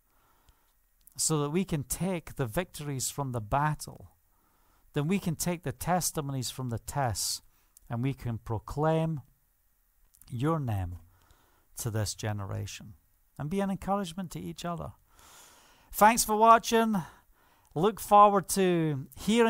so that we can take the victories from the battle. Then we can take the testimonies from the tests and we can proclaim your name to this generation and be an encouragement to each other. Thanks for watching. Look forward to hearing